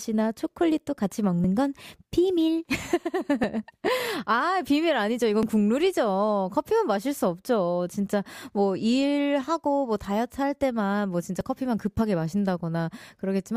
초콜릿도 같이 먹는 건 비밀. 아, 비밀 아니죠. 이건 국룰이죠. 커피만 마실 수 없죠. 진짜 뭐 일하고 뭐 다이어트 할 때만 뭐 진짜 커피만 급하게 마신다거나 그러겠지만